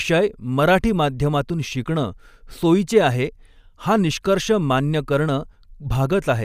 विषय मराठी माध्यमातून शिकणं सोयीचे आहे हा निष्कर्ष मान्य करणं भागच आहे.